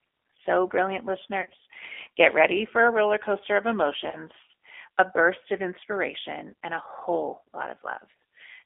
So brilliant, listeners. Get ready for a roller coaster of emotions, a burst of inspiration, and a whole lot of love.